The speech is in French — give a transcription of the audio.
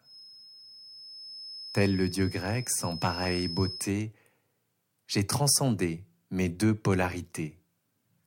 Tel le dieu grec sans pareille beauté, j'ai transcendé mes deux polarités.